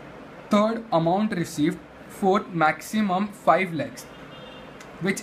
third amount received fourth maximum 5 lakhs